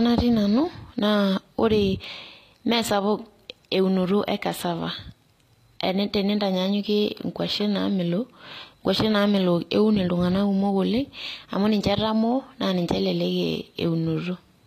natii nanu, na Ore mesapuk eunoto e carava. Tenintanyanyukie inkwashen naamelook, nkwashen namelook eun iltung'anak komok leng' ,amu ninje etamoo na ninche elelek eunoto.